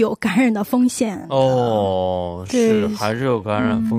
有感染的风险哦，是还是有感染风